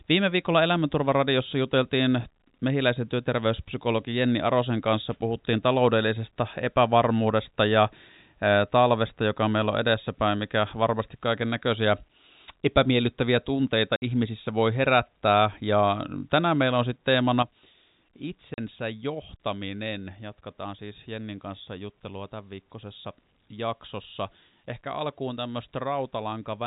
Viime viikolla Elämänturvaradiossa juteltiin mehiläisen työterveyspsykologi Jenni Arosen kanssa. Puhuttiin taloudellisesta epävarmuudesta ja talvesta, joka meillä on edessäpäin, mikä varmasti kaiken näköisiä epämiellyttäviä tunteita ihmisissä voi herättää. Ja tänään meillä on sitten teemana itsensä johtaminen. Jatketaan siis Jennin kanssa juttelua tämän viikkoisessa jaksossa. Ehkä alkuun tämmöistä rautalanka